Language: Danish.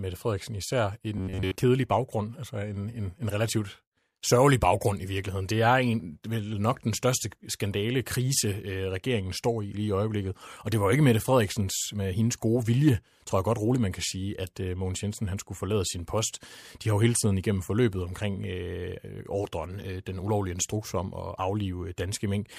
Mette Frederiksen især en, en lidt kedelig baggrund, altså en, en, en relativt sørgelig baggrund i virkeligheden. Det er en, vel nok den største skandale, krise, øh, regeringen står i lige i øjeblikket. Og det var jo ikke Mette Frederiksens, med hendes gode vilje, tror jeg godt roligt, man kan sige, at øh, Mogens Jensen han skulle forlade sin post. De har jo hele tiden igennem forløbet omkring øh, ordren, øh, den ulovlige instruks om at aflive øh, danske mink